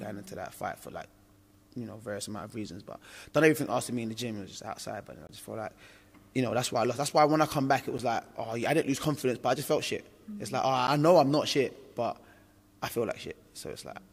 going into that fight for like, you know, various amount of reasons. But done everything asked of oh, me in the gym, it was just outside. But I just feel like you know, that's why I lost. That's why when I come back, it was like, oh, I didn't lose confidence, but I just felt shit. Mm-hmm. It's like, oh, I know I'm not shit, but I feel like shit. So it's like,